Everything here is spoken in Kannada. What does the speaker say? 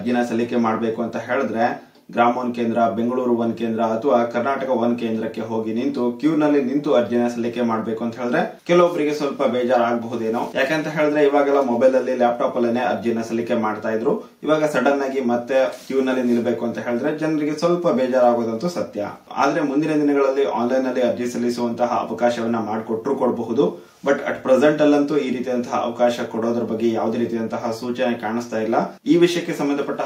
ಅರ್ಜಿನ ಸಲ್ಲಿಕೆ ಮಾಡಬೇಕು ಅಂತ ಹೇಳಿದ್ರೆ ಗ್ರಾಮೋನ್ ಕೇಂದ್ರ ಬೆಂಗಳೂರು ಒನ್ ಕೇಂದ್ರ ಅಥವಾ ಕರ್ನಾಟಕ ಒನ್ ಕೇಂದ್ರಕ್ಕೆ ಹೋಗಿ ನಿಂತು ಕ್ಯೂನಲ್ಲಿ ನಿಂತು ಅರ್ಜಿನ ಸಲ್ಲಿಕೆ ಮಾಡಬೇಕು ಅಂತ ಹೇಳಿದ್ರೆ ಕೆಲವೊಬ್ಬರಿಗೆ ಸ್ವಲ್ಪ ಬೇಜಾರಾಗಬಹುದೇನೋ ಯಾಕಂತ ಹೇಳಿದ್ರೆ ಇವಾಗೆಲ್ಲ ಮೊಬೈಲ್ ಅಲ್ಲಿ ಲ್ಯಾಪ್ಟಾಪ್ ಅಲ್ಲೇ ಅರ್ಜಿನ ಸಲ್ಲಿಕೆ ಮಾಡ್ತಾ ಇದ್ರು ಇವಾಗ ಸಡನ್ ಆಗಿ ಮತ್ತೆ ಕ್ಯೂನಲ್ಲಿ ನಿಲ್ಬೇಕು ಅಂತ ಹೇಳಿದ್ರೆ ಜನರಿಗೆ ಸ್ವಲ್ಪ ಬೇಜಾರಾಗೋದಂತೂ ಸತ್ಯ ಆದ್ರೆ ಮುಂದಿನ ದಿನಗಳಲ್ಲಿ ಆನ್ಲೈನ್ ಅಲ್ಲಿ ಅರ್ಜಿ ಸಲ್ಲಿಸುವಂತಹ ಅವಕಾಶವನ್ನ ಮಾಡಿಕೊಟ್ರು ಕೊಡಬಹುದು ಬಟ್ ಅಟ್ ಪ್ರೆಸೆಂಟ್ ಅಲ್ಲಂತೂ ಈ ರೀತಿಯಂತಹ ಅವಕಾಶ ಕೊಡೋದ್ರ ಬಗ್ಗೆ ಯಾವುದೇ ರೀತಿಯಂತಹ ಸೂಚನೆ ಕಾಣಿಸ್ತಾ ಇಲ್ಲ ಈ ವಿಷಯಕ್ಕೆ ಸಂಬಂಧಪಟ್ಟ